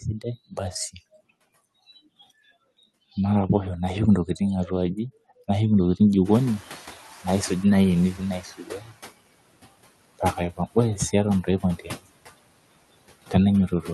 esidai naraposho nashuku entokitin jikoni naisuj najii tenetii naisujai paa kaipang ore sii Eton eitu aipang tiaki ena nyiototo